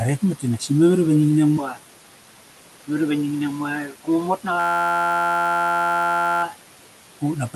ret mat tinaksi memar iva nging neng maqa. Memar iva nging neng maqa, pa ngu mot naqa. U, nak pa